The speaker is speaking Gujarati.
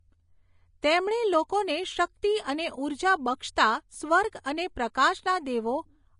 તેમણે લોકોને શકિત અને ઊર્જા બક્ષતા સ્વર્ગ અને પ્રકાશના દેવો